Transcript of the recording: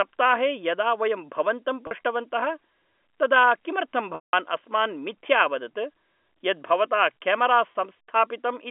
गतसप्ताहे यदा वयं भवन्तं पृष्टवन्तः तदा किमर्थं भवान् अस्मान् मिथ्या अवदत् यत् भवता केमरा संस्थापितम्